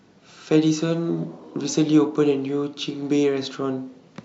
Fidencio recently opened A New Chigenabe Restaurant